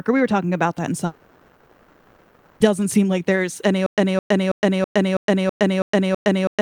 or we were talking about that in some doesn't seem like there's any